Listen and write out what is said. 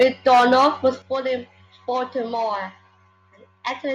McDonogh was born in Baltimore and entered